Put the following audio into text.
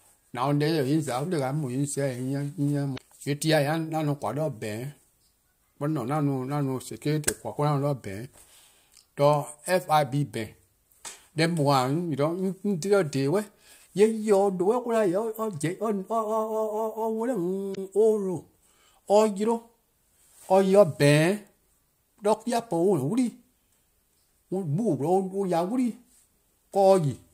'o :on 'ye-eh 'de :ya :an mu deh 'ye-', :yee' 'on mu 'on :za 'o 'wli-eh 'o 'on :za-eh 'o 'on 'nyi or :yee' ti :dao' 'an no :koan 'de :bank', 'de :wor 'on :ne 'an no security :koan: 'de :bank, 'de fib :bank-', deh 'on mu-a 'de 'on nyni-a 'on :dhe-dih :dheeee:, :yee' nyor-kpalu :due' :or-: 'da or 'wluh old road, or 'yle, or yi 'de bank-' 'de :dha 'kwi-a po an-a'a: 'wlii, 'gbu :on :korn-a 'zorn an ya-a' 'wlii 'de :wor or yi.